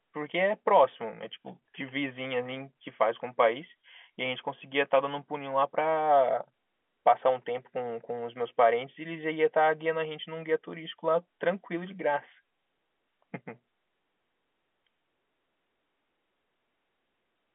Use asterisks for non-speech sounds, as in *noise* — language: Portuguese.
porque é próximo, é tipo de vizinha ali que faz com o país, e a gente conseguia estar dando um pulinho lá para passar um tempo com, com os meus parentes e eles ia estar guiando a gente num guia turístico lá, tranquilo, de graça. *laughs*